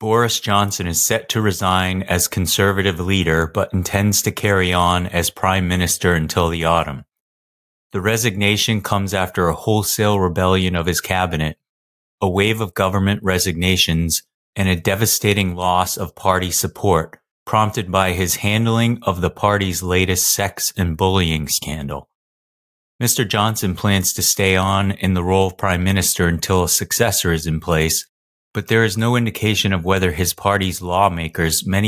Boris Johnson is set to resign as Conservative leader but intends to carry on as Prime Minister until the autumn. The resignation comes after a wholesale rebellion of his cabinet, a wave of government resignations, and a devastating loss of party support, prompted by his handling of the party's latest sex and bullying scandal. Mr. Johnson plans to stay on in the role of prime minister until a successor is in place, but there is no indication of whether his party's lawmakers, many